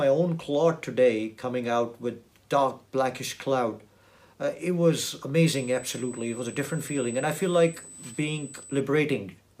my own clot today coming out with dark blackish cloud, uh, it was amazing, absolutely. It was a different feeling. And I feel like being liberating